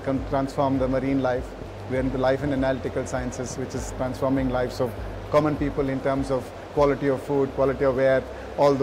can transform the marine life. We are the life and analytical sciences, which is transforming lives of common people in terms of quality of food, quality of air, all